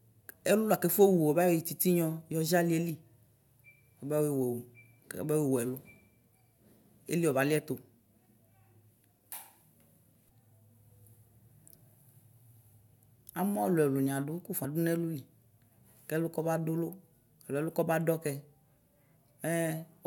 ɛlʋla kɛfɔwʋo mayɔ ititinyɔ yɔŋali eli kɛbayɔwʋ ɛlʋ eli ɔbaliɛtʋ amɔ ɛlʋ ɛkʋni adʋ ko ʋfɔnadʋ nʋ ɛlʋli kɛlʋ kɔba dʋlʋ alʋ ɛlɔ kɔbadɔkɛ ɛ